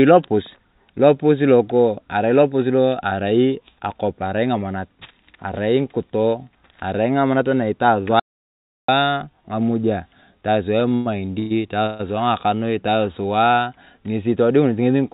lopus lopus loko arai lopus loko arai ng’amanat arai ng’ikito arai ng’amanat nu itao ng’amujaa itao sua emaidi itao sua ng’akanoi itao sua ngesi itodiunit ng’ikito